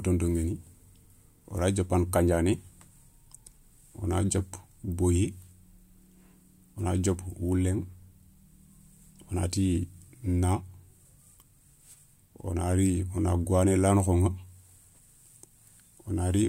gotonton guéni woraye diopana kandiané, wona diopa boyi, wona diopa woulén, wonati na, wonari wona gouwané la noxoηa, wona ri